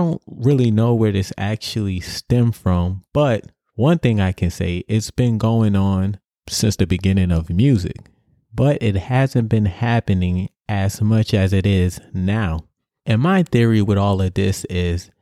don't really know where this actually stemmed from, but one thing I can say, it's been going on since the beginning of music, but it hasn't been happening as much as it is now. And my theory with all of this is